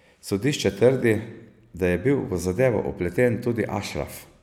Sodišče trdi, da je bil v zadevo vpleten tudi Ašraf.